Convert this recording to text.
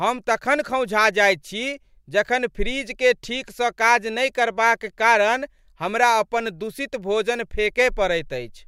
हम तखन खौंझा जाएत छी जखन फ्रिजकेँ ठीकसँ काज नहि करबाक कारण हमरा अपन दूषित भोजन फेकय पड़ैत अछि।